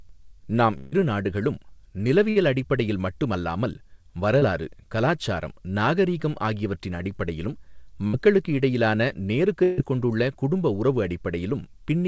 நாம் இரு நாடுகளும் நிலவியல் அடிப்படையில் மட்டும் அல்லாமல் வரலாறு, கலாச்சாரம், நாகரிகம் ஆகியவற்றின் அடிப்படையிலும் மக்களுக்கு இடையிலான நேருக்கு நேர் கொண்டுள்ள குடும்பஉறவு அடிப்படையிலும் பின்னிப்